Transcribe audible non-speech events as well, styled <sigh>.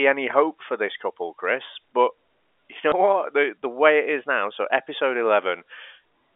any hope for this couple, Chris, but <laughs> you know what the the way it is now. So episode eleven,